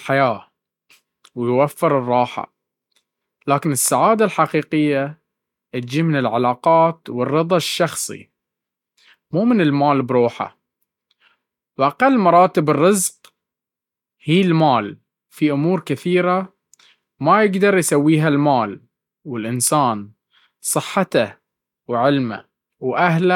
الحياة ويوفر الراحة، لكن السعادة الحقيقية تجي من العلاقات والرضا الشخصي، مو من المال بروحه, وأقل مراتب الرزق هي المال في أمور كثيرة ما يقدر إيسويها المال, والإنسان صحته وعلمه وأهله